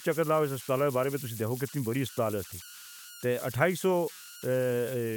چکر لاؤ۔ اِس اسپتال دے بارے وچ تاں ڈیکھو کتݨی وݙی اسپتال ہے۔ اٹھائیس سو